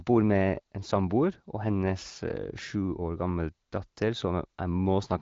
Bor med en samboer og hennes sju år gammel datter som æ jeg må snakke